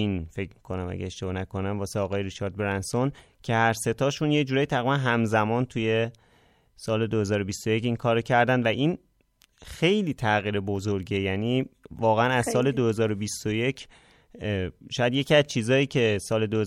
فکر کنم اگه اشتباه نکنم واسه آقای ریچارد برنسون که هر ستاشون یه جورایی تقریبا همزمان توی سال 2021 این کار کردن و این خیلی تغییر بزرگه یعنی واقعا از سال 2021 شاید یکی از چیزهایی که سال